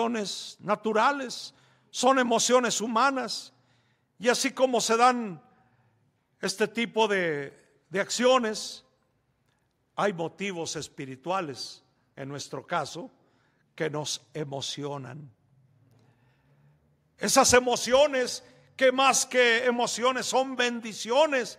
emociones naturales son emociones humanas. Y así como se dan este tipo de, acciones, hay motivos espirituales, en nuestro caso, que nos emocionan. Esas emociones que más que emociones son bendiciones